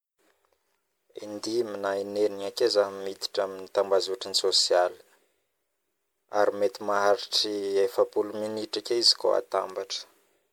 Indimy na inenigny zah miditra tambazotra sosialy ary maharitry efapolo minitra ake izy kao atambatra